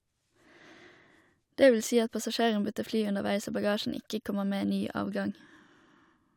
Det vil si at passasjeren bytter fly underveis og bagasjen ikke kommer med ny avgang.